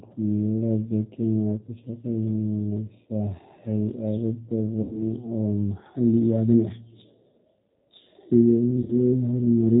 Dowladda Kenya oo kaashaneysa hay’ado badan oo maxalli iyo caalami ah, sida ururada horumarinta,